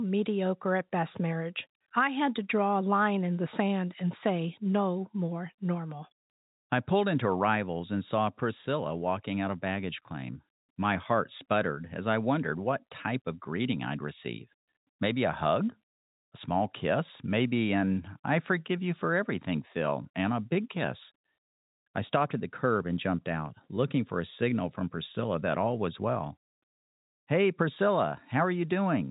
mediocre at best marriage. I had to draw a line in the sand and say, no more normal. I pulled into arrivals and saw Priscilla walking out of baggage claim. My heart sputtered as I wondered what type of greeting I'd receive. Maybe a hug? A small kiss? Maybe an I forgive you for everything, Phil, and a big kiss. I stopped at the curb and jumped out, looking for a signal from Priscilla that all was well. Hey, Priscilla, how are you doing?